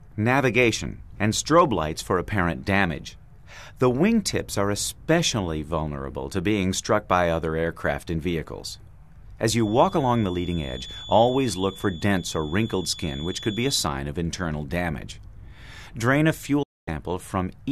navigation, and strobe lights for apparent damage. The wingtips are especially vulnerable to being struck by other aircraft and vehicles. As you walk along the leading edge, always look for dents or wrinkled skin, which could be a sign of internal damage. Drain a fuel sample from